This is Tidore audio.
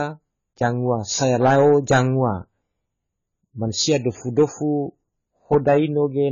jang ua sayalao jang ua mansia dofu dofu hoda ino ge